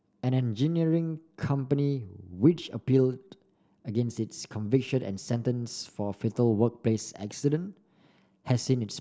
an engineering company which appealed against its conviction and sentence for fatal workplace accident has seen its